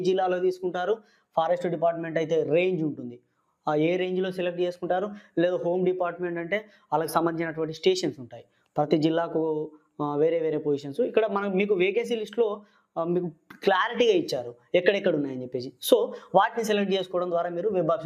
జిల్లాలో తీసుకుంటారు forest department అయితే రేంజ్ ఉంటుంది ఆ ఏ రేంజ్లో సెలెక్ట్ చేసుకుంటారు లేదా హోమ్ డిపార్ట్మెంట్ అంటే వాళ్ళకి సంబంధించినటువంటి స్టేషన్స్ ఉంటాయి ప్రతి జిల్లాకు వేరే వేరే పొజిషన్స్ ఇక్కడ మనం మీకు వేకెన్సీ లిస్ట్లో మీకు క్లారిటీగా ఇచ్చారు ఎక్కడెక్కడ ఉన్నాయని చెప్పేసి సో వాటిని సెలెక్ట్ చేసుకోవడం ద్వారా మీరు వెబ్ ఆప్షన్స్